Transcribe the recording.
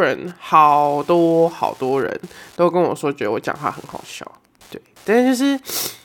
人，好多好多人都跟我说，觉得我讲话很好笑。对，但是就是